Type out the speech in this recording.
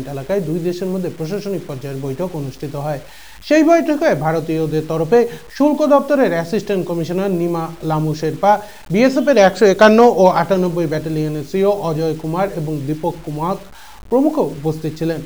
এলাকায় দুই দেশের মধ্যে প্রশাসনিক পর্যায়ের বৈঠক অনুষ্ঠিত হয় সেই বৈঠকে ভারতীয়দের তরফে শুল্ক দপ্তরের অ্যাসিস্ট্যান্ট কমিশনার নিমা লামু শেরপা বিএসএফের একশো একান্ন ও আটানব্বই ব্যাটালিয়নের সিও অজয় কুমার এবং দীপক কুমার প্রমুখ উপস্থিত ছিলেন